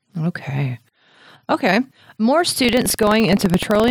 Okay. Okay. More students going into petroleum